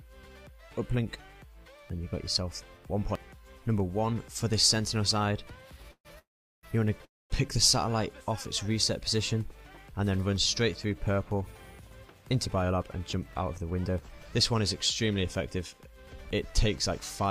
uplink and you've got yourself one point. Number one for this sentinel side, you want to pick the satellite off its reset position and then run straight through purple into biolab and jump out of the window. This one is extremely effective. It takes like five